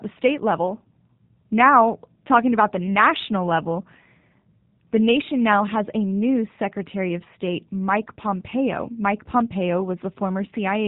the state level. Now talking about the national level, the nation now has a new Secretary of State, Mike Pompeo. Mike Pompeo was the former CIA